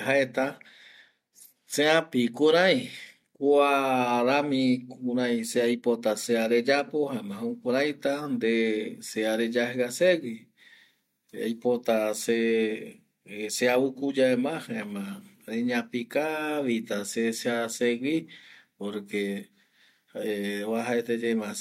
jaeta seapi kurai kua rami, kurai se aipota sea reyapo jaema jukuraita nde sea reyajia se, aipota se seabuku yaema jaema reñapi kavita se sea segui porque eh vuajaete ye ma